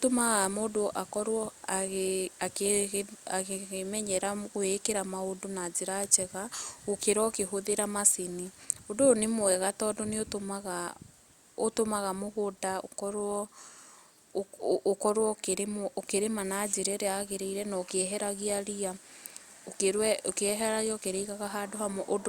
nĩũtũmaga mũndũ akorwo agĩ akĩmenyera kwĩĩkĩra maũndũ na njĩra njega, gũkĩra ũkĩhũthĩra macini, ũndũ ũyũ nĩ mwega tondũ nĩ ũtũmaga mũgũnda ũkorwo na ũkorwo ũkĩrĩma na njĩra ĩrĩa yagĩrĩire na ũkĩeheragia ria, ũkĩeheragia ũkĩrĩigaga handũ hamwe ũndũ